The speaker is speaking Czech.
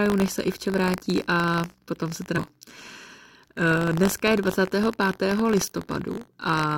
než se Ivče vrátí a potom se teda duo. Eh, dneska je 25. listopadu a